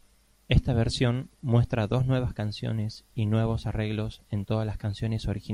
Esta versión muestra dos nuevas canciones y nuevos arreglos en todas las canciones